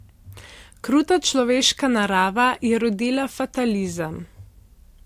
Kruta človeška narava je rodila fatalizem.